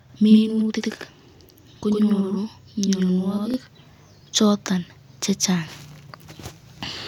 minutik konyoru mionwokik choton che chang